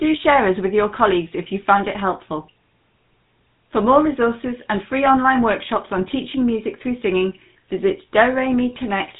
Do share us with your colleagues if you found it helpful. For more resources and free online workshops on teaching music through singing, visit